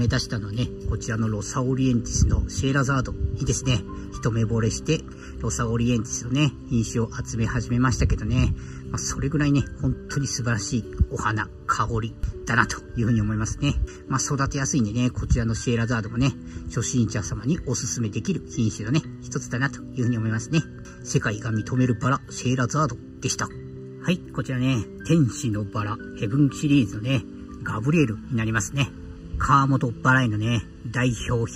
め出したのはね、こちらのロサオリエンティスのシェーラザードにですね、一目惚れして、ロサオリエンティスのね、品種を集め始めましたけどね、まあ、それぐらいね、本当に素晴らしいお花、香りだなというふうに思いますね。まあ、育てやすいんでね、こちらのシエラザードもね、初心者様におすすめできる品種のね、一つだなというふうに思いますね。世界が認めるバラ、シエラザードでした。はい、こちらね、天使のバラ、ヘブンシリーズのね、ガブリエルになりますね。川本バラ園のね、代表